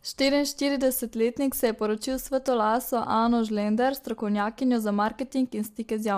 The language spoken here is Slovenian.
Štiriinštiridesetletnik se je poročil s svetlolaso Ano Žlender, strokovnjakinjo za marketing in stike z